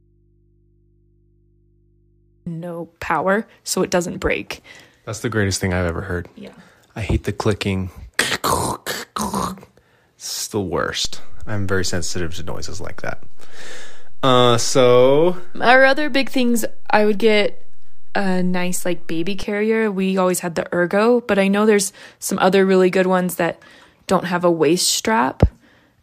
and no power, so it doesn't break. That's the greatest thing I've ever heard. Yeah. I hate the clicking. It's the worst. I'm very sensitive to noises like that. Uh, so our other big things, I would get a nice like baby carrier. We always had the Ergo, but I know there's some other really good ones that don't have a waist strap.